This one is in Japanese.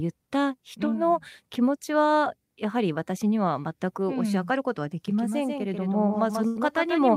言った人の気持ちは、やはり私には全く押しかることはできませんけれども、うん、まあその方にも